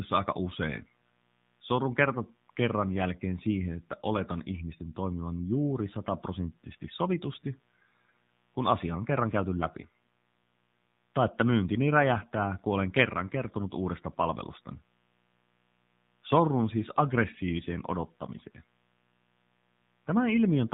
asiassa aika usein. Sorun kerta kerran jälkeen siihen, että oletan ihmisten toimivan juuri sataprosenttisesti sovitusti, kun asia on kerran käyty läpi. Tai että myyntini räjähtää, kun olen kerran kertonut uudesta palvelustani. Sorrun siis aggressiiviseen odottamiseen. Tämän ilmiön